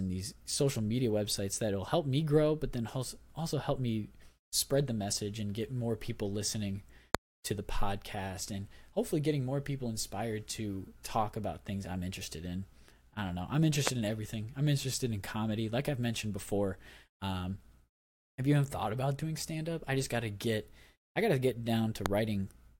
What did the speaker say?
and these social media websites that will help me grow, but then also help me spread the message and get more people listening to the podcast and hopefully getting more people inspired to talk about things I'm interested in. I don't know. I'm interested in everything. I'm interested in comedy, like I've mentioned before. Um, have you even thought about doing stand up? I just got to get I gotta get down to writing